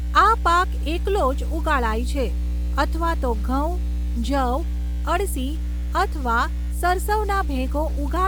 આ પાક એકલો જ ઉગાડાય છે અથવા તો ઘઉં, જવ, અળસી અથવા સરસવનાં ભેગો